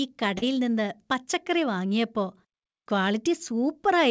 ഈ കടയിൽ നിന്ന് പച്ചക്കറി വാങ്ങിയപ്പോ, ക്വാളിറ്റി സൂപ്പറായിരുന്നു.